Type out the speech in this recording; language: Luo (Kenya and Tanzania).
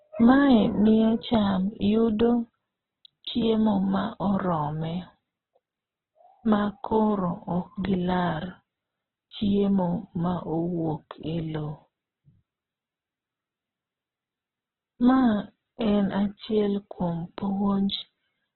Mae miyo cham yudo chiemo ma orome ma koro ok gilar chiemo ma owuok e low. Ma en achiel kuom puonj